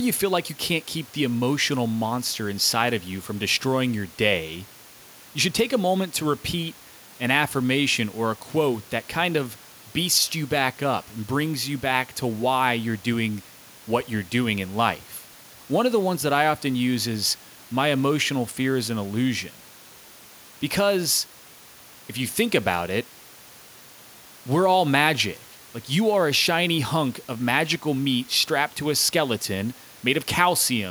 you feel like you can't keep the emotional monster inside of you from destroying your day, you should take a moment to repeat an affirmation or a quote that kind of beasts you back up and brings you back to why you're doing what you're doing in life. One of the ones that I often use is my emotional fear is an illusion. Because if you think about it, we're all magic. Like you are a shiny hunk of magical meat strapped to a skeleton made of calcium